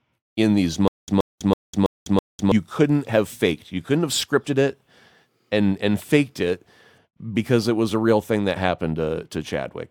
in these you couldn't have faked. You couldn't have scripted it and and faked it because it was a real thing that happened to, to Chadwick